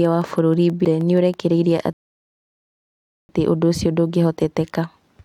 wa bũrũri Biden nĩũrekereirie atĩ ũndũ ũcio ndũngĩhoteteka